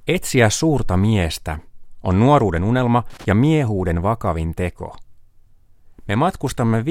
Etsiä suurta miestä on nuoruuden unelma ja miehuuden vakavin teko. Me matkustamme